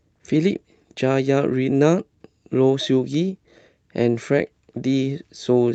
Philip Jeyaretnam Low Siew Nghee and Fred de